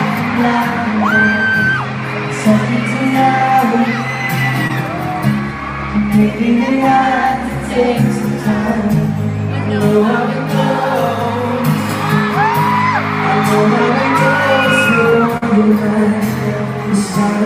Like something to love. it out takes time. I know how it goes. I know how it goes. Through all your life, the stars